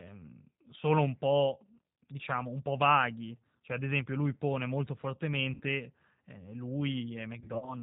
sono un po', diciamo, un po' vaghi. Cioè, ad esempio, lui pone molto fortemente, eh, lui e McDonnell,